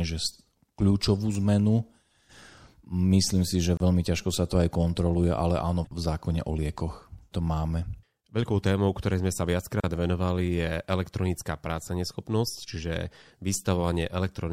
že kľúčovú zmenu. Myslím si, že veľmi ťažko sa to aj kontroluje, ale áno, v zákone o liekoch to máme. Veľkou témou, ktorej sme sa viackrát venovali, je elektronická práca neschopnosť, čiže vystavovanie elektronických